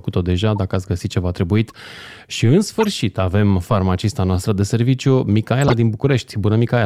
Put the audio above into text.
făcut-o deja, dacă ați găsit ceva trebuit. Și în sfârșit avem farmacista noastră de serviciu, Micaela din București. Bună, Micaela!